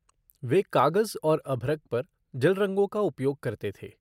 वे कागज और अभ्रक पर जल रंगों का उपयोग करते थे।